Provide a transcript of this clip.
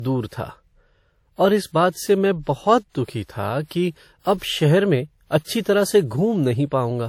दूर था और इस बात से मैं बहुत दुखी था कि अब शहर में अच्छी तरह से घूम नहीं पाऊँगा।